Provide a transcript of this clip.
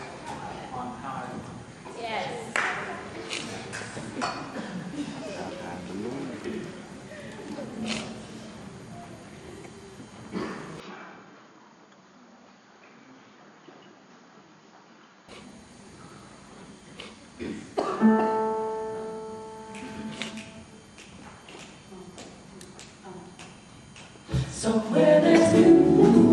on time. Yes. Somewhere there's music,